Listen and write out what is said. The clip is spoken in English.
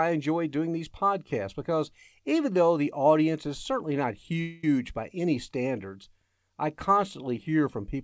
I enjoy doing these podcasts, because even though the audience is certainly not huge by any standards, I constantly hear from people